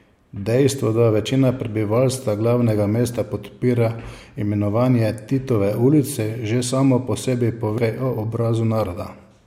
Dejstvo, da večina prebivalstva glavnega mesta podpira imenovanje Titove ulice, že samo po sebi pove nekaj o obrazu naroda.